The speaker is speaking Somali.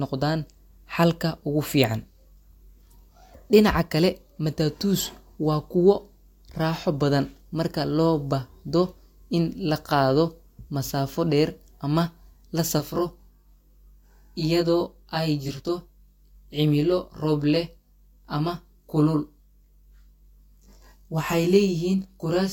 noqdaan xalka ugu fiican. Dhinaca kale, matatus waa kuwo raaxo badan marka loo baahdo in la qaado masaafo dheer ama la safro iyadoo ay jirto cimilo roob leh ama kulul. Waxay leeyihiin kuraas